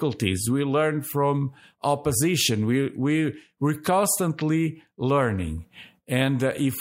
difficulties. We learn from opposition. We, we, we're constantly learning. And uh, if